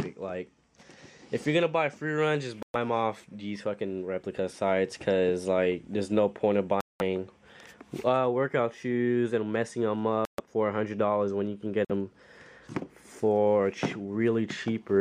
Like, if you're gonna buy free run, just buy them off these fucking replica sites, cause like there's no point of buying uh, workout shoes and messing them up for a hundred dollars when you can get them for ch really cheaper